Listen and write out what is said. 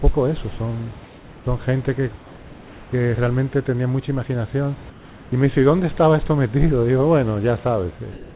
poco eso, son, son gente que que realmente tenía mucha imaginación. Y me dice, ¿y dónde estaba esto metido? Digo, bueno, ya sabes, eh,